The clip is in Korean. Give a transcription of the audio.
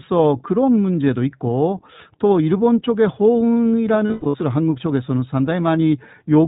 그래서 그런 문제도 있고 또 일본 쪽의 호응이라는 것을 한국 쪽에서는 상당히 많이 요구를